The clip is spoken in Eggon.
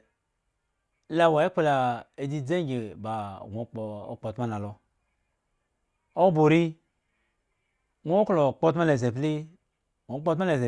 la wo ekolaa dzi dzi nyi baa go kpo o kpo atmo kala alo abo ri nwo klo kpo otmo la sapli nwo kpo otmo la